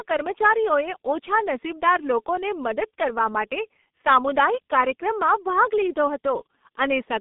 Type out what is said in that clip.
કર્મચારીઓએ ઓછા નસીબદાર લોકોને મદદ કરવા માટે સામુદાયિક કાર્યક્રમમાં ભાગ લીધો હતો અને